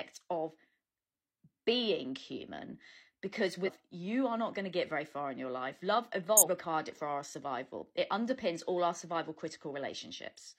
of being human because love, you are not going to get very far in your life. Love evolved required it for our survival. It underpins all our survival critical relationships.